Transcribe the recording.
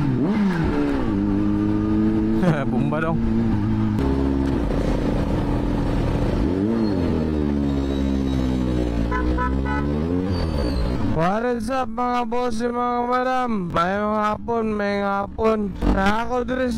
What is up mga boss mga madam? mga hapon, mayong hapon. Sa ako dito